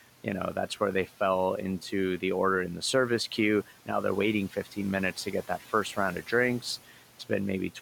you know that's where they fell into the order in the service queue now they're waiting 15 minutes to get that first round of drinks it's been maybe